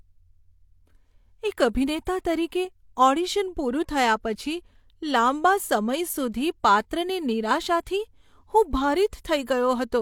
એક અભિનેતા તરીકે, ઓડિશન પૂરું થયા પછી લાંબા સમય સુધી પાત્રની નિરાશાથી હું ભારિત થઈ ગયો હતો.